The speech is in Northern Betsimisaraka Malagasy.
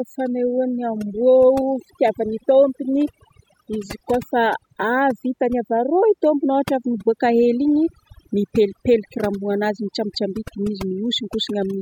fanehoan'ny amboa fitiavany tompony. Izy kôa fa avy hitany avarô, ohatra avy nibôaka hely igny.mipelipeliky rambognanazy, mitsambikimbikigny izy, mihosinkosigny amin'ny